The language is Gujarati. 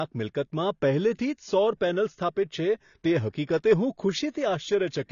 મિલકતમાં પહેલેથી જ સૌર પેનલ્સ સ્થાપિત છે, તે હકીકતે હું ખુશીથી આશ્ચર્યચકિત